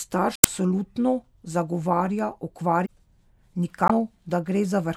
starš absolutno zagovarja ukvarjanje "Nikakor da gre za